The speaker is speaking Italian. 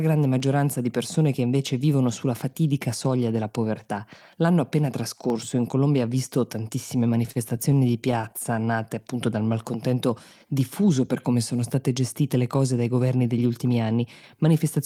stragrande maggioranza di persone che invece vivono sulla fatidica soglia della povertà. L'anno appena trascorso in Colombia ha visto tantissime manifestazioni di piazza nate appunto dal malcontento diffuso per come sono state gestite le cose dai governi degli ultimi anni, manifestazioni